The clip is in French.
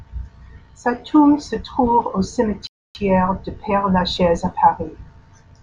Sa tombe se trouve au Cimetière du Père-Lachaise à Paris.